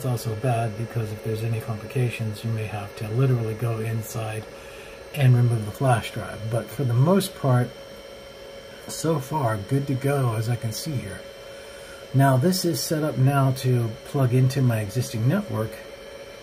also bad because if there's any complications you may have to literally go inside and remove the flash drive but for the most part so far good to go as I can see here now this is set up now to plug into my existing network